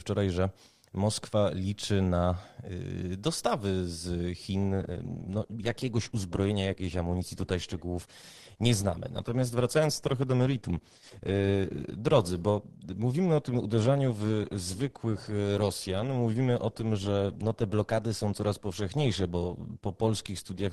wczoraj, że Moskwa liczy na y, dostawy z Chin y, no, jakiegoś uzbrojenia, jakiejś amunicji. Tutaj szczegółów nie znamy. Natomiast wracając trochę do meritum, y, drodzy, bo mówimy o tym uderzaniu w zwykłych Rosjan, mówimy o tym, że no, te blokady są coraz powszechniejsze, bo po polskich studiach